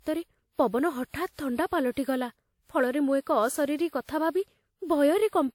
ଭିତରେ ପବନ ହଠାତ୍ ଥଣ୍ଡା ପାଲଟିଗଲା, ଫଳରେ ମୁଁ ଏକ ଅଶରୀରୀ କଥା ଭାବି ଭୟରେ